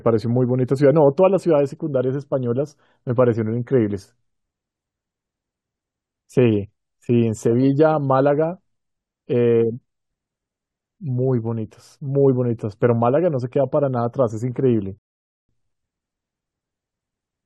pareció muy bonita ciudad. No, todas las ciudades secundarias españolas me parecieron increíbles. Sí, sí, en Sevilla, Málaga, eh, muy bonitas, muy bonitas. Pero Málaga no se queda para nada atrás, es increíble.